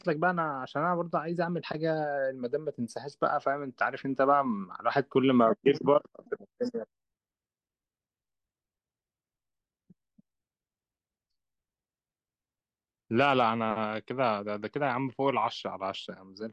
لك بقى انا عشان انا برضه عايز اعمل حاجه المدام ما تنساهاش بقى فاهم انت عارف انت بقى م- الواحد كل ما بيكبر لا لا انا كده ده, ده كده يا عم فوق العشرة على عشرة يا عم زي